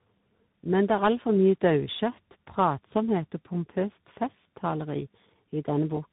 Men det er alt for mye daukjøtt, pratsomhet og pompøst festtaleri i denne boken.